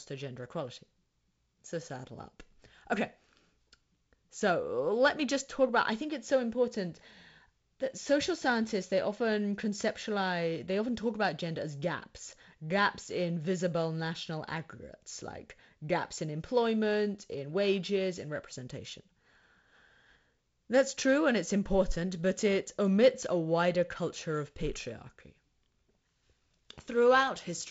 gender equality. So, saddle up. Okay, so let me just talk about, I think it's so important that social scientists they often conceptualize they often talk about gender as gaps gaps in visible national aggregates like gaps in employment in wages in representation that's true and it's important but it omits a wider culture of patriarchy Throughout history,